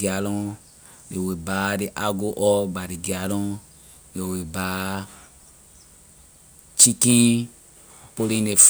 gallon ley will buy ley argo oil by ley gallon ley will buy chicken put ley in ley